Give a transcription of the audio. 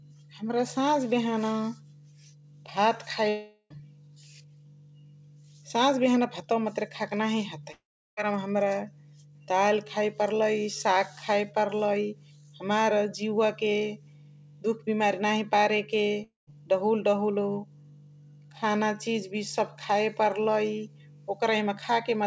हमरा साझ बिहान भात खइ । साझ बिहान भातवा मतरे नही हतइ ओकरा मा हमरा दल खाय पर्लइ, साअग खाय पर्लइ, हमर जिउवा के दुख बिमारि नाही पार के डहुल डहुल खान चिज्बिजु सभ खाय पर्लइ । ओकरही म खा के